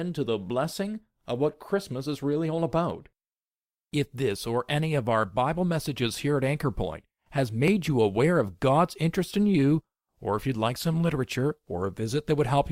into the blessing of what Christmas is really all about. If this or any of our Bible messages here at Anchor Point has made you aware of God's interest in you, or if you'd like some literature or a visit that would help